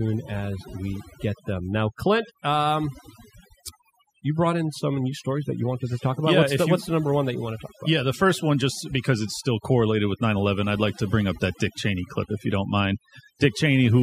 as we get them. Now, Clint. Um, you brought in some new stories that you wanted to talk about. Yeah, what's, the, you, what's the number one that you want to talk about? Yeah, the first one, just because it's still correlated with 9 11, I'd like to bring up that Dick Cheney clip, if you don't mind. Dick Cheney, who